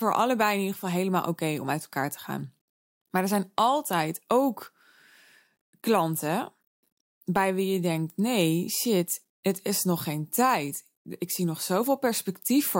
voor allebei in ieder geval helemaal oké om uit elkaar te gaan. Maar er zijn altijd ook klanten bij wie je denkt, nee, shit, het is nog geen tijd. Ik zie nog zoveel perspectief voor